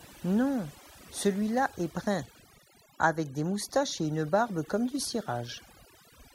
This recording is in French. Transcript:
Non… celui-là est brun… avec des moustaches et une barbe comme du cirage.